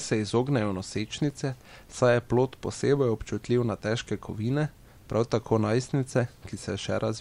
se izognejo nosečnice, saj je plod posebej občutljiv na težke kovine, prav tako najstnice, ki se še